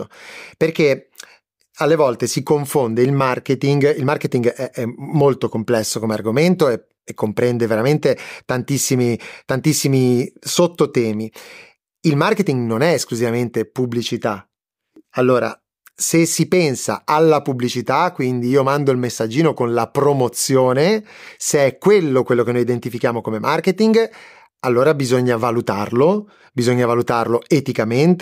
perché alle volte si confonde il marketing, il marketing è, è molto complesso come argomento e, e comprende veramente tantissimi, tantissimi sottotemi. Il marketing non è esclusivamente pubblicità. Allora, se si pensa alla pubblicità, quindi io mando il messaggino con la promozione, se è quello quello che noi identifichiamo come marketing, allora bisogna valutarlo, bisogna valutarlo eticamente,